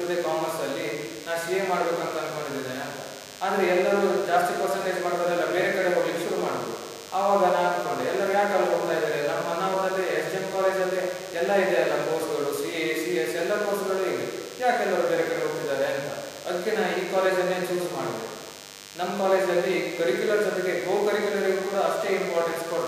ಇರೋದೇ ಕಾಮರ್ಸಲ್ಲಿ ನಾನು C A ಮಾಡಬೇಕಂತ ಅಂದ್ಕೊಂಡಿದ್ದೇನೆ ಅಂತ ಆದರೆ ಎಲ್ಲರೂ ಜಾಸ್ತಿ ಪರ್ಸೆಂಟೇಜ್ ಮಾಡಿದವರೆಲ್ಲ ಬೇರೆ ಕಡೆ ಹೋಗ್ಲಿಕ್ಕೆ ಶುರು ಮಾಡಿದ್ರು ಆವಾಗ ನಾನು ಅನ್ಕೊಂಡೆ ಎಲ್ಲರೂ ಯಾಕೆ ಅಲ್ಲಿ ಹೋಗ್ತಾ ಇದ್ದಾರೆ ನಮ್ಮ ಅನಾಹುತಲ್ಲಿ ಎಸ್ ಎಂ ಕಾಲೇಜಲ್ಲಿ ಎಲ್ಲ ಇದೆ ಎಲ್ಲ ಕೋರ್ಸ್ಗಳು ಸಿ ಎ ಸಿ ಎಸ್ ಎಲ್ಲ ಕೋರ್ಸ್ಗಳು ಇದೆ ಯಾಕೆಲ್ಲರೂ ಬೇರೆ ಕಡೆ ಹೋಗ್ತಿದ್ದಾರೆ ಅಂತ ಅದಕ್ಕೆ ನಾನು ಈ ಕಾಲೇಜನ್ನೇ ಚೂಸ್ ಮಾಡಿದೆ ನಮ್ಮ ಕಾಲೇಜಲ್ಲಿ ಕರಿಕ್ಯುಲರ್ ಜೊತೆಗೆ ಕೋ ಕರಿಕ್ಯುಲರ್ಗೂ ಕೂಡ ಅಷ್ಟೇ ಇಂಪಾರ್ಟೆನ್ಸ್